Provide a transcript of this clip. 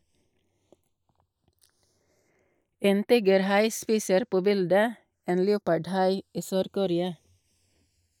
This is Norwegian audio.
En tigerhai spiser på bildet en leopardhai i Sør-Korea.